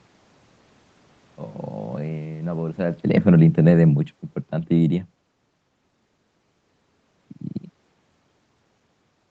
O eh, no puedo usar el teléfono, el internet es mucho más importante, diría. Y